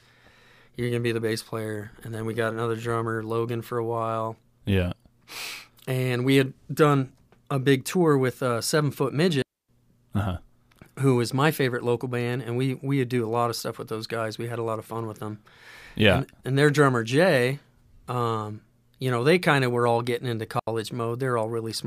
you're gonna be the bass player. And then we got another drummer, Logan, for a while. Yeah. And we had done a big tour with a uh, Seven Foot Midget. Uh-huh who was my favorite local band, and we we would do a lot of stuff with those guys. We had a lot of fun with them. Yeah. And, and their drummer Jay, um, you know, they kind of were all getting into college mode. They're all really